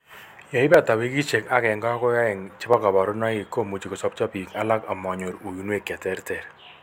Yeibata wikishek 1-2 chebo kaborunoik komuchi kosopcho biik alak amanyor uinwek cheterter